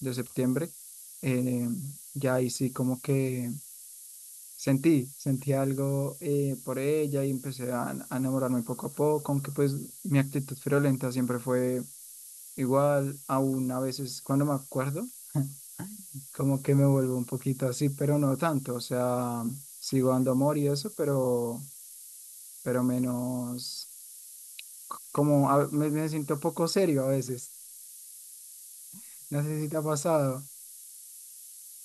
de septiembre, eh, ya ahí sí como que sentí, sentí algo eh, por ella y empecé a, a enamorarme poco a poco, aunque pues mi actitud friolenta siempre fue igual, aún a veces cuando me acuerdo. Como que me vuelvo un poquito así, pero no tanto. O sea, sigo dando amor y eso, pero pero menos, como a- me, me siento poco serio a veces. No sé si te ha pasado